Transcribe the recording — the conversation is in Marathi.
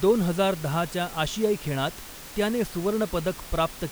दोन हजार दहाच्या आशियाई खेळांत़ त्याने सुवर्णपदक प्राप्त